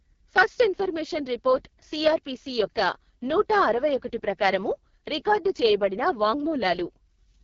First information report CrPC యొక్క నూటఅరవైఒకటి ప్రకారము రికార్డ్ చేయబడిన వాంఙ్మూలాలు.